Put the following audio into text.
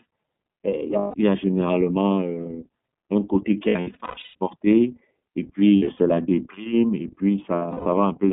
eh, il y a, il y a généralement euh, un côté qui n'arrive pas à supporter, et puis euh, c'est la déprime, et puis ça, ça va un peu